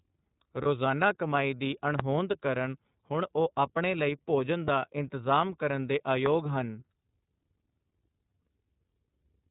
ਰੋਜ਼ਾਨਾ ਕਮਾਈ ਦੀ ਅਣਹੋਂਦ ਕਾਰਨ ਹੁਣ ਉਹ ਆਪਣੇ ਲਈ ਭੋਜਨ ਦਾ ਇੰਤਜ਼ਾਮ ਕਰਨ ਦੇ ਅਯੋਗ ਹਨ।